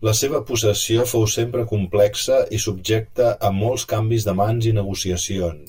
La seva possessió fou sempre complexa i subjecte a molts canvis de mans i negociacions.